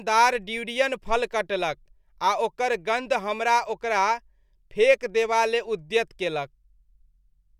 durian फल कटलक आ ओकर गन्ध हमरा ओकरा फेक देबा ले उद्यत केलक